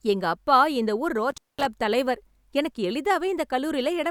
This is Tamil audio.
எங்க அப்பா இந்த ஊர் ரோட்டரி கிளப் தலைவர், எனக்கு எளிதாவே இந்தக் கல்லூரில